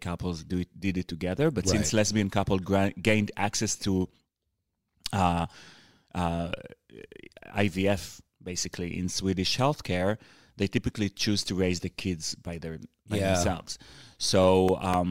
couples do it, did it together. But right. since lesbian couple gra- gained access to uh, uh, IVF, basically in Swedish healthcare, they typically choose to raise the kids by their by yeah. themselves. So um,